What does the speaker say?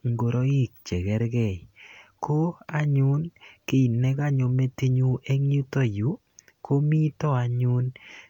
ngoroik chegerge. ko anyun kiit nekanyo metit nyu eng yiutakyu komitei anyun